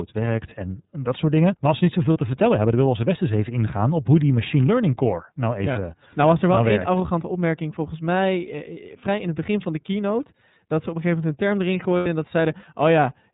het werkt en, dat soort dingen. Maar als ze niet zoveel te vertellen hebben, dan willen we als best eens even ingaan op hoe die machine learning core nou even. Nou, was er eh, wel nou één arrogante opmerking volgens mij, eh, eh, vrij in het begin van de keynote, dat ze op een gegeven moment een term erin gooiden en dat zeiden: Oh ja,